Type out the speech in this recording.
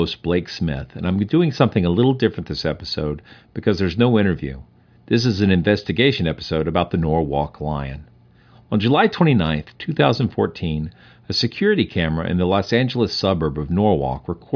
host, Blake Smith, and I'm doing something a little different this episode because there's no interview. This is an investigation episode about the Norwalk Lion. On July 29, 2014, a security camera in the Los Angeles suburb of Norwalk recorded